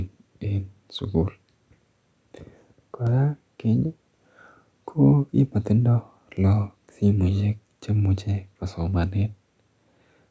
en sukul kora keny ko kimotindoi laak simoshek cheimuche kosomane